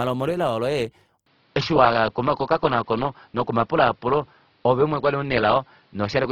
maala omolwe elao loye eshiwaya kokakonaakono noko mapulaapulo oove umwe kwali omunelao noshayela